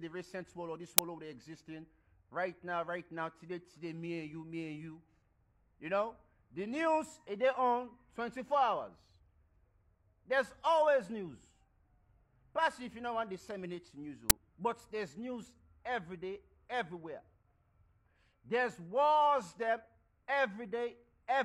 the recent wall, or this wall over existing. Right now, right now, today, today, me and you, me and you. You know? The news is there on 24 hours. There's always news. Pass if you know want disseminate news, oh. but there's news every day, everywhere. There's wars them every day,